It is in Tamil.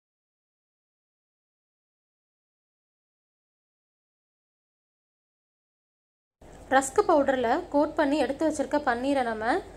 ரஸ்க் பவுடரில் கோட் பண்ணி எடுத்து வச்சுருக்க பன்னீரை நம்ம